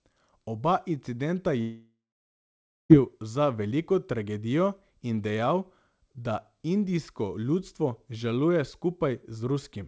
Oba incidenta je za veliko tragedijo in dejal, da indijsko ljudstvo žaluje skupaj z ruskim.